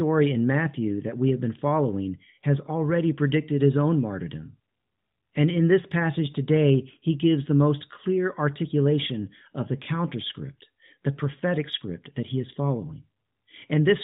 story in Matthew that we have been following, has already predicted his own martyrdom. And in this passage today, he gives the most clear articulation of the counterscript, the prophetic script that he is following. And this